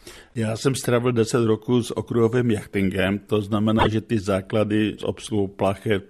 Já jsem strávil 10 roků s okruhovým jachtingem, to znamená, že ty základy z obsluhu plachet,